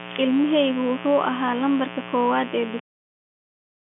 Ilmahaygu wuxuu ahaa lambarka koowaad ee